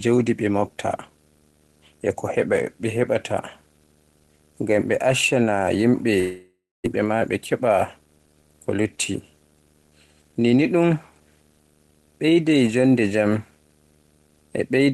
jawdi ɓe mofta e ko ɓe hebaata, ngam ɓe acca na yimɓe kamɓe ma ɓe keɓa ko luttu. Ni ni ɗun ɓeyday jonnde jam e